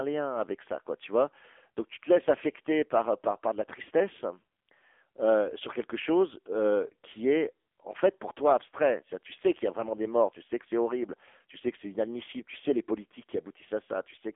lien avec ça, quoi, tu vois. Donc tu te laisses affecter par, par, de la tristesse. Euh, sur quelque chose euh, qui est en fait, pour toi, abstrait. Tu sais qu'il y a vraiment des morts, tu sais que c'est horrible, tu sais que c'est inadmissible, tu sais les politiques qui aboutissent à ça, tu sais que